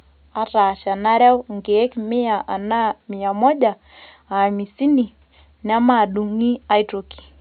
ata tenareu inkeek mia enaa mia moja o aamisini, nemaadung'i ai toki.